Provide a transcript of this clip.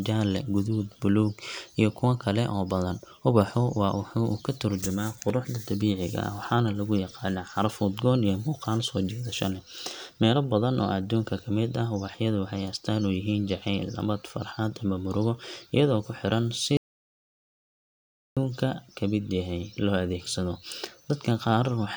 jaalle, guduud, buluug iyo kuwo kale oo badan. Ubaxu waxa uu ka tarjumaa quruxda dabiiciga ah, waxaana lagu yaqaannaa caraf udgoon iyo muuqaal soo jiidasho leh. Meelo badan oo adduunka ka mid ah ubaxyadu waxay astaan u yihiin jaceyl, nabad, farxad ama murugo iyadoo ku xiran sida loo adeegsado. Dadka qaar